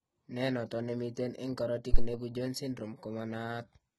Ne noton, ne miten eng korotiik ne ibu Jones syndrome ko ma naat.